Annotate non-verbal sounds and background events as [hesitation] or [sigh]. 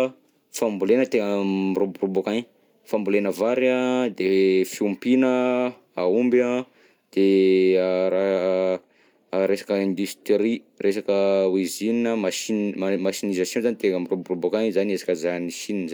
fambolena tena miroborobo akagny, fambolena vary an de fiompiana an, aomby an, de raha, raha resaka industrie, resaka usine an, machine, [hesitation] machinisation zany tena miroborobo akagny zany ihazakazahan'i Chine